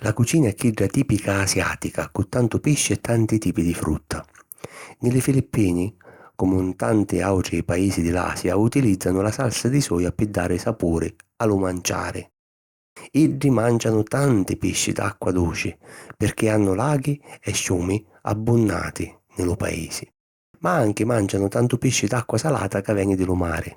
la cucina è chidda tìpica asiàtica cu tantu pisci e tanti tipi di frutta. Nni li Filippini, comu 'n tanti àutri paisi di l’Asia, utìlìzzanu la salsa di soia pi dari sapuri a lu manciari. Iddi màncianu tanti pisci d'acqua duci pirchì hannu laghi e ciumi abbunnanti nni lu Paisi, ma anchi màncianu tantu pisci d'acqua salata ca veni di lu mari.